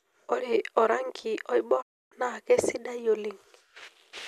Ore orangi iborr naa keisidai oleng.